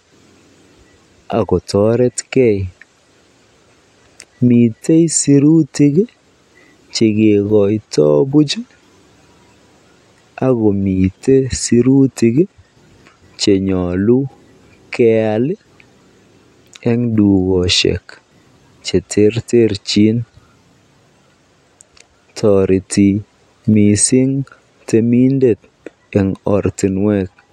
ak kotoretke, miten sirutik chekikoito buch ak komiten sirutik chenyolu keyal en dukoshek cheterterchin, toreti mising temindet en ortinwek